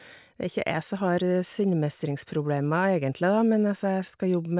Det er ikke jeg som har sinnemestringsproblemer egentlig, da, men altså, jeg skal jobbe